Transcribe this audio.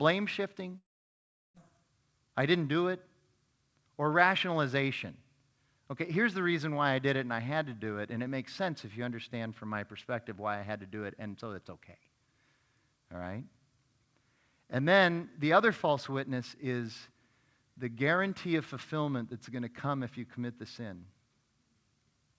Blame shifting, I didn't do it, or rationalization. Okay, here's the reason why I did it and I had to do it, and it makes sense if you understand from my perspective why I had to do it, and so it's okay. All right? And then the other false witness is the guarantee of fulfillment that's going to come if you commit the sin.